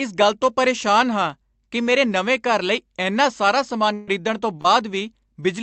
ਇਸ ਗੱਲ ਤੋਂ ਪਰੇਸ਼ਾਨ ਹਾਂ ਕਿ ਮੇਰੇ ਨਵੇਂ ਘਰ ਲਈ ਇੰਨਾ ਸਾਰਾ ਸਮਾਨ ਖਰੀਦਣ ਤੋਂ ਬਾਅਦ ਵੀ ਬਿਜਲੀ